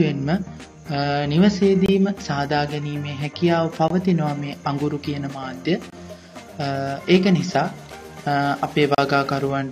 නිවසේදීම සාදාගැනීමේ හැකියාව පවතිනවා මේ අඟුරු කියන මාධ්‍ය ඒක නිසා අපේ වගාකරුවන්ට